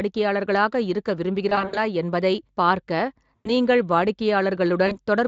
வாடிக்கையாளர்களாக இருக்க விரும்புகிறார்களா என்பதைப் பார்க்க நீங்கள் வாடிக்கையாளர்களுடன் தொடர்பு